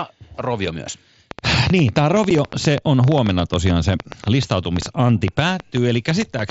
rovio myös. Niin, tämä Rovio, se on huomenna tosiaan se listautumisanti päättyy. Eli käsittääkseni,